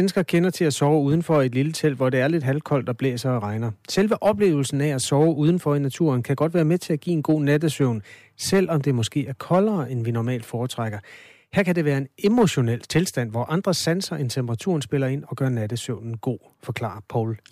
mennesker kender til at sove udenfor et lille telt, hvor det er lidt halvkoldt og blæser og regner. Selve oplevelsen af at sove udenfor i naturen kan godt være med til at give en god nattesøvn, selvom det måske er koldere, end vi normalt foretrækker. Her kan det være en emotionel tilstand, hvor andre sanser end temperaturen spiller ind og gør nattesøvnen god, forklarer Paul